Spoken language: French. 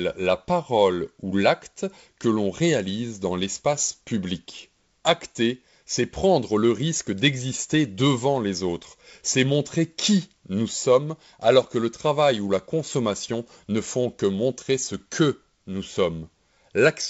la parole ou l'acte que l'on réalise dans l'espace public. Acter, c'est prendre le risque d'exister devant les autres, c'est montrer qui nous sommes alors que le travail ou la consommation ne font que montrer ce que nous sommes. L'action,